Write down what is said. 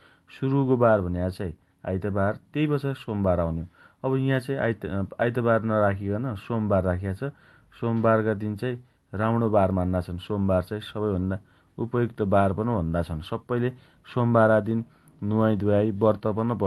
सुरुको बार भन्या चाइ आइतबार तेइपाछा सोमबार आउने हो । अब याँ चाइ आइत आइतबार नराखिकन सोमबार राख्या छ । सोमबारका दिन चाइ राम्णो बार मान्ना छन् । सोमबार चाइ सबैभन्दा उपयुक्त बारपन भन्दा छन् । सप्पैले सोमबारा दिन नुहाइधुवाइ व्रत पन